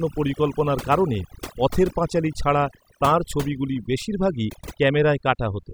পরিকল্পনার কারণে, পথের পাঁচালী ছাড়া তাঁর ছবিগুলি বেশিরভাগই ক্যামেরায় কাটা হত।